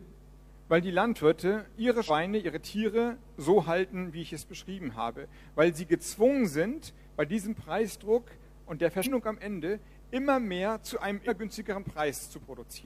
weil die Landwirte ihre Schweine, ihre Tiere so halten, wie ich es beschrieben habe, weil sie gezwungen sind, bei diesem Preisdruck und der Verschwendung am Ende immer mehr zu einem immer günstigeren Preis zu produzieren.